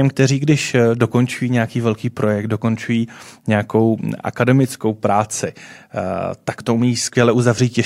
kteří, když eh, dokončují nějaký velký projekt, dokončují nějakou akademickou práci, eh, tak to umí skvěle uzavřít, těší